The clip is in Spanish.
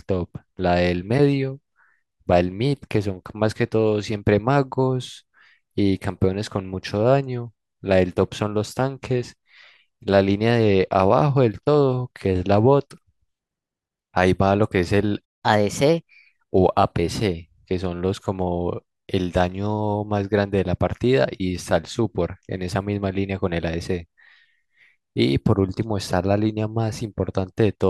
top, la del medio va el mid, que son más que todo siempre magos y campeones con mucho daño, la del top son los tanques la línea de abajo del todo, que es la bot, ahí va lo que es el ADC o APC, que son los como el daño más grande de la partida, y está el support en esa misma línea con el ADC. Y por último está la línea más importante de todo